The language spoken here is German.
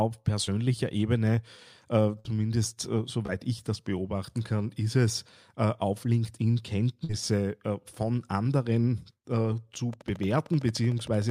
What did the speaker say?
auf persönlicher Ebene, äh, zumindest äh, soweit ich das beobachten kann, ist es äh, auf LinkedIn Kenntnisse äh, von anderen äh, zu bewerten, beziehungsweise